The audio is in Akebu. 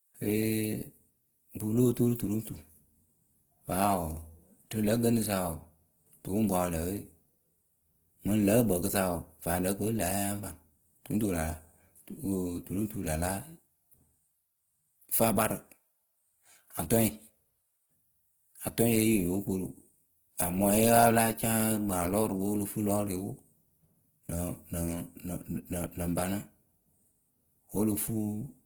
ee ŋpɨ pɨ lóo toolu tu ru ŋ tu paa wɔɔ rǝ lǝ̌ gɨŋrǝ sa wɔɔ, tupʊŋpwaa wǝ lǝǝwe. Mǝŋ lǝ̌ ǝkpǝǝkǝ sa wɔɔ, vaŋ ko wǝ́ ŋlǝ ya yáa faŋ tu ru ŋ tu wǝ laa láa fɨ akparɨ atɔŋ, atɔŋye yoo kuru lä mɔye a ya láa caa mǝŋ alɔrʊpǝwe pǝ lo fuu lɔrɩ o, lǝŋ panɨ. Wǝ́ o lo fuu